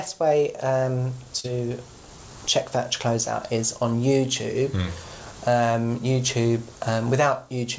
best way um, to check Thatch out is on YouTube. Mm. Um, YouTube, um, without YouTube,